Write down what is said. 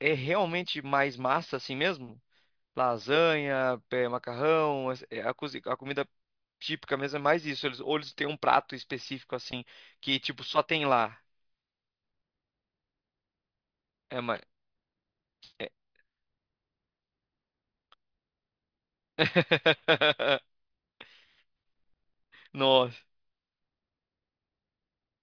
é realmente mais massa assim mesmo? Lasanha, é, macarrão, é, é, a, cozi- a comida típica mesmo é mais isso. Eles, ou eles têm um prato específico assim, que tipo só tem lá. É, mais... Nossa.